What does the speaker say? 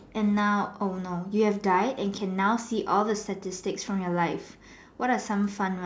and now oh no you have died and can now see all the statistics from your life what are some fun